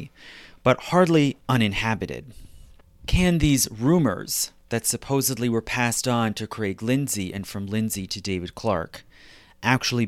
but hardly uninhabited. Can these rumors that supposedly were passed on to Craig Lindsay and from Lindsay to David Clarke actually